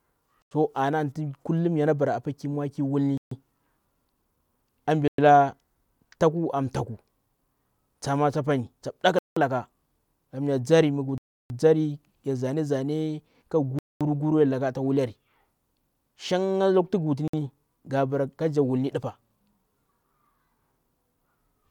ana anti kullum yana bara apaa kimwa wulmi anbilaa, taku amtakwu tama ta mbdakwu laka mighi wuti ndzari. Zane zane shanga lakutighi wutini, gabara karajak wutini ɗupa.